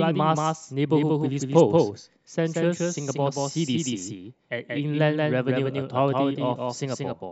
Radin Mas Neighbourhood Police Post Central Singapore C D C and Inland Revenue Authority of Singapore